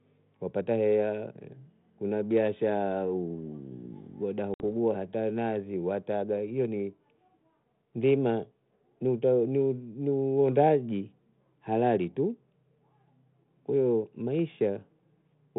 wapata hea kuna biashaa wadaha kugoa hata nazi wataga hiyo ni ndima ni ni uondaji halali tu kwa hiyo maisha